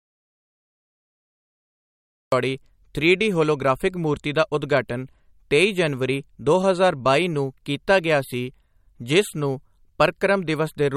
ਚੌੜੀ three D holographic ਮੂਰਤੀ ਦਾ ਉਦਘਾਟਨ ਤੇਈ ਜਨਵਰੀ ਦੋ ਹਜ਼ਾਰ ਬਾਈ ਨੂੰ ਕੀਤਾ ਗਿਆ ਸੀ, ਜੀਸ ਨੂੰ ਪਰਕਰਮ ਦਿਵਸ ਦੇ